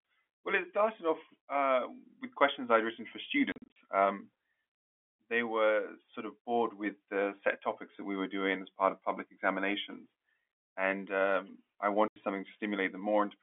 Well, it started off uh, with questions I'd written for students. Um, they were sort of bored with the set topics that we were doing as part of public examinations. And um, I wanted something to stimulate them more and to